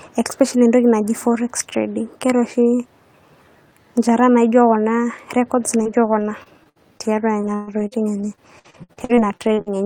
especially entoki naji forex trading, keeta oshi nchata naijo kuna record naijo kuna tiatua nena tokitin enye. Ketii ina trading